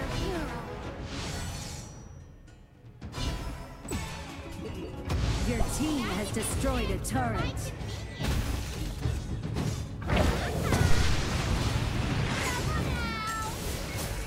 turret.